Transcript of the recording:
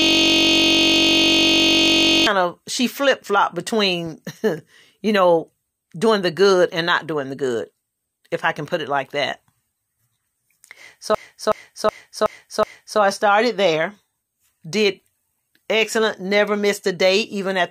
kind of she flip flopped between, you know, doing the good and not doing the good, if I can put it like that. So I started there, did excellent, never missed a day, even at